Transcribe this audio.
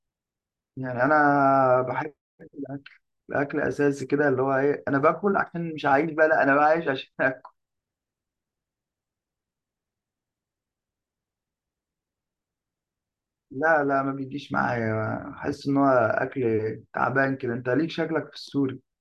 يعني انا بحب الاكل الاكل اساسي كده اللي هو ايه انا باكل عشان مش عايش بقى لا انا عايش عشان اكل لا لا ما بيجيش معايا احس ان هو اكل تعبان كده انت ليك شكلك في السوري